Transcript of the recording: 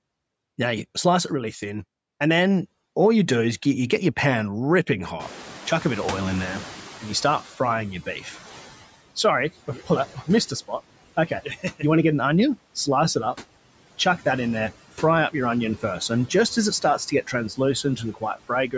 yeah, you slice it really thin. And then all you do is get, you get your pan ripping hot, chuck a bit of oil in there, and you start frying your beef. Sorry, before that, missed a spot. Okay. you want to get an onion? Slice it up, chuck that in there, fry up your onion first. And just as it starts to get translucent and quite fragrant